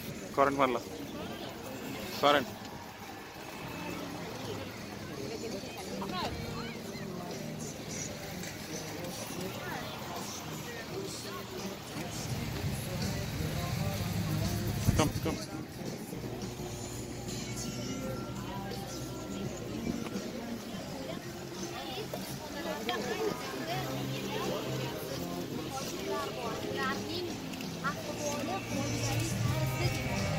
ಕರೆಂಟ್ ಮಾಡಲ current Come, come. Largo, larguín. Press